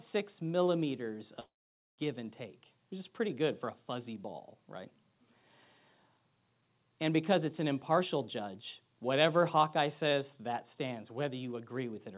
millimeters give and take, which is pretty good for a fuzzy ball, right? And because it's an impartial judge, whatever Hawkeye says, that stands, whether you agree with it